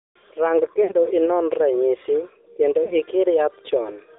rang kendo inon ranyisis kendo ikir yath chon